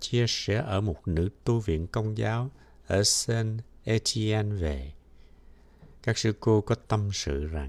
chia sẻ ở một nữ tu viện công giáo ở Saint Etienne về các sư cô có tâm sự rằng